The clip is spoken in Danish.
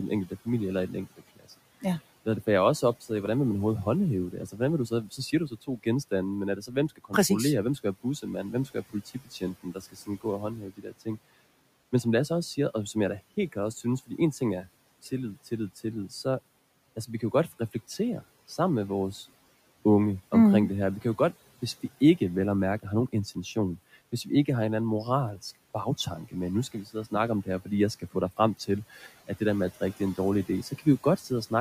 den enkelte familie eller i den enkelte klasse. Ja. Hvad det, for jeg er også optaget i, hvordan vil man overhovedet håndhæve det? Altså, hvordan vil du så, så siger du så to genstande, men er det så, hvem skal kontrollere, Præcis. hvem skal være bussemand, hvem skal være politibetjenten, der skal sådan gå og håndhæve de der ting? Men som Lasse også siger, og som jeg da helt klart også synes, fordi en ting er tillid, tillid, tillid, så altså, vi kan jo godt reflektere sammen med vores unge omkring mm. det her. Vi kan jo godt, hvis vi ikke vel at mærke har nogen intention, hvis vi ikke har en eller anden moralsk bagtanke med, nu skal vi sidde og snakke om det her, fordi jeg skal få dig frem til, at det der med at drikke, det er en dårlig idé, så kan vi jo godt sidde og